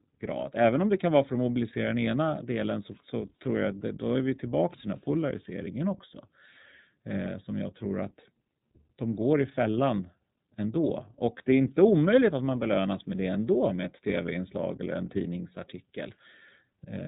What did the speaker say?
grad. Även om det kan vara för att mobilisera den ena delen så, så tror jag att då är vi tillbaka till den här polariseringen också. Eh, som jag tror att de går i fällan ändå. Och det är inte omöjligt att man belönas med det ändå med ett tv-inslag eller en tidningsartikel.